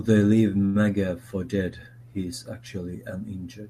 they leave Magua for dead, he is actually uninjured.